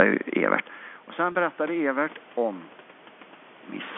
Evert. Och sen berättade Evert om